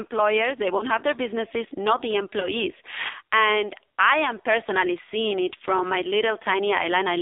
employers, they won't have their businesses, nor the employees. And I am personally seeing it from my little tiny island. I